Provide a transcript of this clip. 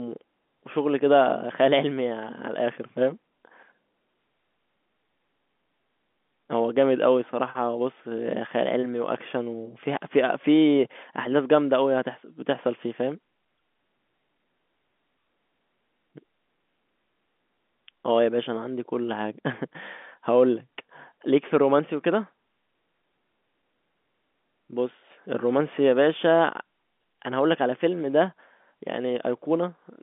وشغل كده خيال علمي على الاخر فاهم هو جامد قوي صراحة بص آه، خيال علمي واكشن وفي في في احداث جامدة قوي هتحصل بتحصل فيه فاهم اه يا باشا انا عندي كل حاجة هقول لك ليك في الرومانسي وكده بص الرومانسي يا باشا انا هقول لك على فيلم ده يعني ايقونه